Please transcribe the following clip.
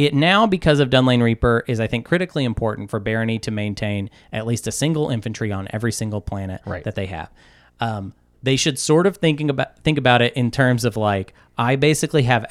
It now because of Dunlain Reaper is I think critically important for Barony to maintain at least a single infantry on every single planet right. that they have. Um, they should sort of thinking about think about it in terms of like I basically have